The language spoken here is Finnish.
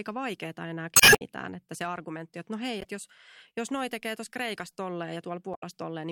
aika vaikeaa enää mitään. Että se argumentti, että no hei, että jos, jos noi tekee tuossa Kreikassa tolleen ja tuolla Puolassa tolleen, niin